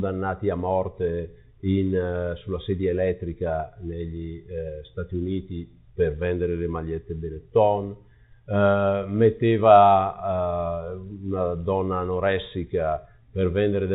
condannati a morte in, eh, sulla sedia elettrica negli eh, Stati Uniti per vendere le magliette Benetton, eh, metteva eh, una donna anoressica per vendere